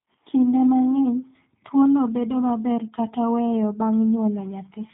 Kinde mang�eny, tuono bedo maber kata weyo bang� nyuolo nyathi.